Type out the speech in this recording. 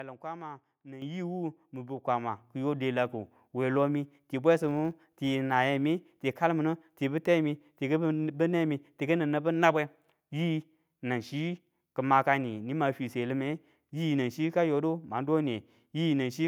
yalin kwama, nan yiwu mi bi kwama kiyo delakuwe lomi ti bwesimu ti naye mi ti kalminu tibitemi tibinemi tikini nibu nabwen. Yi nang chi ki makani nima fiswe lime, yi nang chi ka yode mwan doniye, yi nan chi